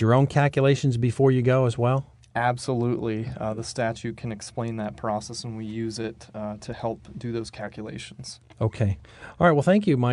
your own calculations before you go as well? Absolutely. Uh, the statute can explain that process, and we use it uh, to help do those calculations. Okay. All right. Well, thank you, Mike.